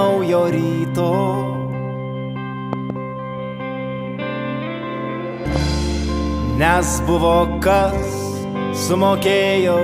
naujo ryto. nes buvo kas sumokėjo